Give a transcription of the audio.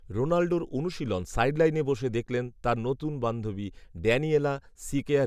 রোনাল্ডোর অনুশীলন সাইডলাইনে বসে দেখলেন তাঁর নতুন বান্ধবী, ড্যানিয়েলা সিকেয়ারিলা